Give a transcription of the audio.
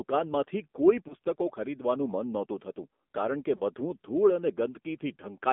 દુકાનમાંથી કોઈ પુસ્તકો ખરીદવાનું મન નહોતું થતું કારણ કે બધું ધૂળ અને ગંદકીથી ઢંકાયેલું